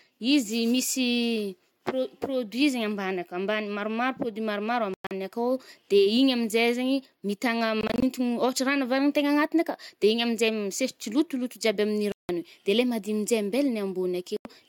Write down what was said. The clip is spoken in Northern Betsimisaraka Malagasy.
izy misy pro-produit zaigny ambany akào, ambaniny maromaro produit maromaro ambaniny akào. De igny aminjey zegny mitàna manintogno, ôhatra ragno avàran-tegna agnatiny akà, de aminje misesitry loto jiaby amin’i ragno i, de le madî aminje ambelny ambony akeo.